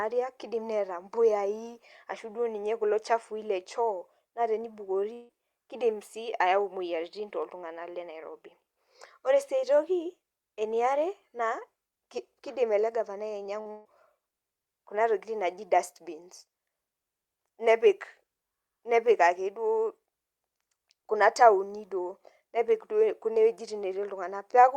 ariak keidim neeta impuyai, arashu duo ninye kula chafui le choo, naa teneibukori, keidim sii ayau imueyiaritin toltung'anak le Nairobi. Oore sii ae toki, eniare naa, keidim eele gavanai ainyiang'u kuuna tokitin naaji dustbins nepik, nepik aake duo kuuna taoni duo. Nepik kunen wuejitin netii iltung'anak piaku